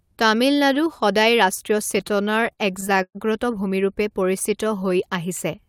তামিলনাডু সদায় ৰাষ্ট্ৰীয় চেতনাৰ এক জাগ্ৰত ভূমি ৰূপে পৰিচিত হৈ আহিছে।